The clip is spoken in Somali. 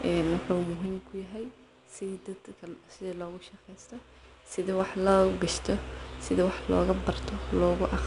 sidi loistocmalo aa labaraaya , mel wa mel